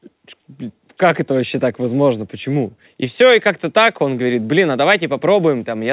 как это вообще так возможно, почему? И все, и как-то так он говорит, блин, а давайте попробуем, там, я